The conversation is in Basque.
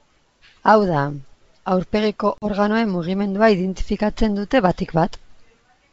Hau da, aurpegiko organoen mugimendua identifikatzen dute batik bat.